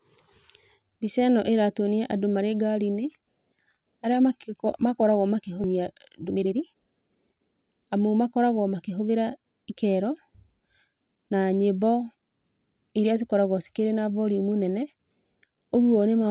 Mbiceno ĩratuonia andũ marĩ ngari-inĩ, arĩa makoragwo makĩhũthĩka gũkinyia ndũmĩrĩri, amu makoragwo makĩhũthĩra ikero na nyĩmbo iria cikoragwo cikĩrĩ na volume nene, ũgwo